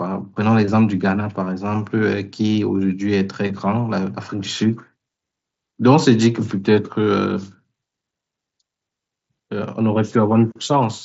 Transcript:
Par- prenons l'exemple du Ghana, par exemple, euh, qui aujourd'hui est très grand, la- l'Afrique du Sud. Donc, on s'est dit que peut-être euh, euh, on aurait pu avoir une chance,